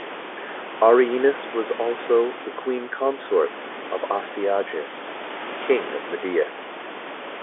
Aryenis was also the Queen consort of Astyages, King of Media.